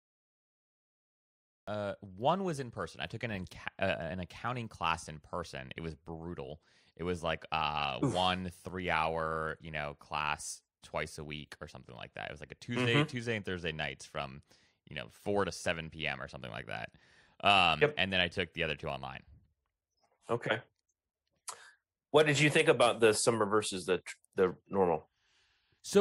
uh, one was in person. I took an uh, an accounting class in person. It was brutal. It was like uh, one three hour, you know, class twice a week or something like that. It was like a Tuesday, mm-hmm. Tuesday and Thursday nights from you know four to seven p.m. or something like that. Um, yep. And then I took the other two online. Okay. What did you think about the summer versus the the normal? So